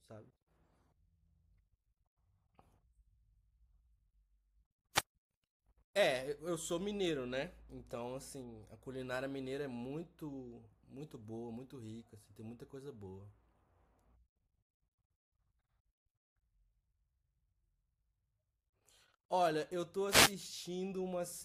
sabe? É, eu eu sou mineiro, né? Então, assim, a culinária mineira é muito, muito boa, muito rica, assim, tem muita coisa boa. Olha, eu tô assistindo uma